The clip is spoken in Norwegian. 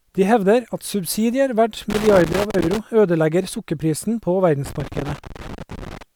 De hevder at subsidier verdt milliarder av euro ødelegger sukkerprisen på verdensmarkedet.